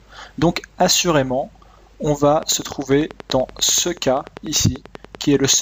Donc, assurément, on va se trouver dans ce cas ici, qui est le seul